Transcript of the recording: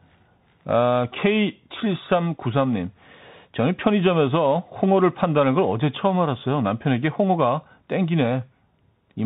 아, K7393님. 저는 편의점에서 홍어를 판다는 걸 어제 처음 알았어요. 남편에게 홍어가 땡기네. 이